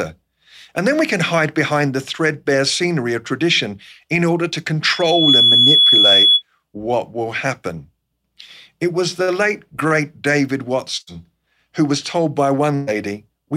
And then we can hide behind the threadbare scenery of tradition in order to control and manipulate what will happen. It was the late, great David Watson who was told by one lady, We